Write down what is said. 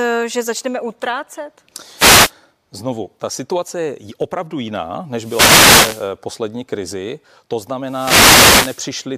eh, že začneme utrácet? Znovu, ta situace je opravdu jiná, než byla po té eh, poslední krizi. To znamená, lidé nepřišli